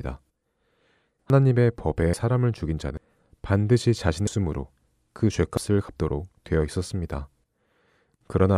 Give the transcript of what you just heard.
하나님의 법에 사람을 죽인 자는 반드시 자신의 목숨으로 그 죄값을 갚도록 되어 있었습니다. 그러나